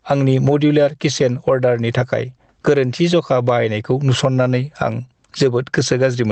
आंनि मडुलार किचेन अर्डारनि थाखाय गोरोन्थि जखा बाहायनायखौ नुसन्नानै आं जोबोद गोसो गाज्रि